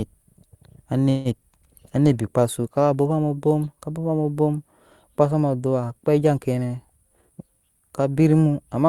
anet-anet-anet bikpasu ka bompa mu bom-ka bompa mu bom kpasa mu adua kpe gya eŋke ne ka bil mu amma